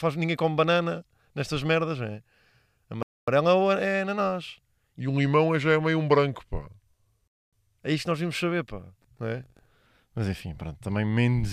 faz, ninguém come banana nestas merdas, não é? Amarelo é, é ananás. E um limão é, já é meio um branco, pá. É isto que nós vimos saber, pá. Não é? Mas enfim, pronto, também menos